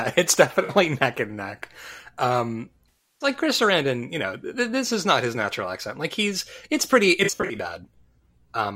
it's definitely neck and neck. Um, like Chris Sarandon, you know, th- this is not his natural accent. Like he's, it's pretty, it's pretty bad. Um,